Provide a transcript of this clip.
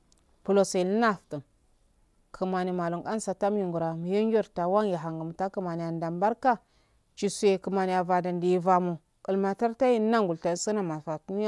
bulu selena kimani malukaan sata miranmiya rta wange han takumaniyansa banka chusu kimnai badadiyo bamo lan maturtuye nagultassmiefa miya